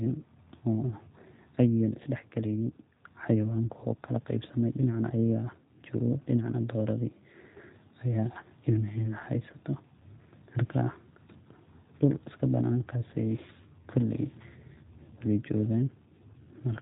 oo eyna isdaxgaleynin. Xayawaanki uu kalaqeybsame dinaca neh garigi ayaa joogo dinaca neh doorodhi ayaa ilmaheedhi haysato marka dul uskabanaankasi ayee jogaan marka